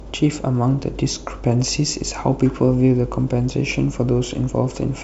chief among the discrepancies is how people view compensation for those involved in